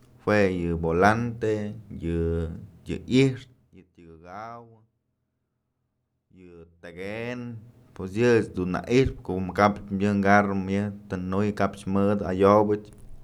juë yë volante, yë i'ixtë, yë tyëdëkaw, yë tëkëndë, pues yë dun na i'ixpë kom kap mëdyëjk carro mëdyëjk tën juy kapch mëdë ayobëch.